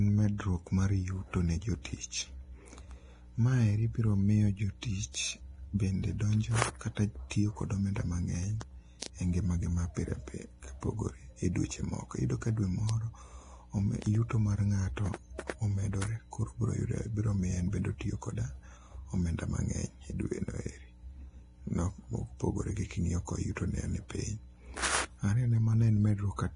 en medruok mar yuto ne jotich. Maeri biro miyo jotich bend edonjo kata tiyo gi omenda mangeny e ngimagi ma pile pile kopogore e dweche moko. Iyudo ka dwe moro, yuo mar ngato omedore koro biro miyo en be otiyo gi omend amangeny e dweno eri kopogore gi kingiyo ni yutone ni piny. Pare ni mano en medruok